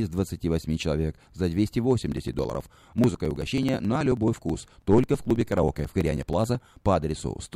из 28 человек за 280 долларов. Музыка и угощения на любой вкус, только в клубе «Караоке» в Кориане Плаза по адресу